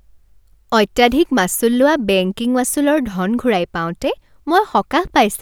অত্যাধিক মাচুল লোৱা বেংকিং মাচুলৰ ধন ঘূৰাই পাওঁতে মই সকাহ পাইছিলোঁ।